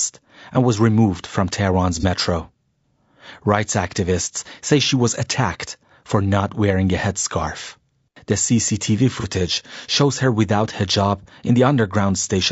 and was removed from Tehran's metro. Rights activists say she was attacked for not wearing a headscarf. The CCTV footage shows her without hijab in the underground station